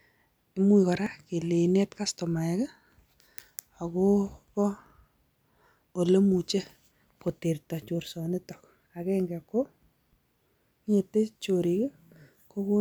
Imuch kora kole kineet kastomaek, akobo olemuche kotertoo chorsonitok. Agenge ko ngetee chorik, koniin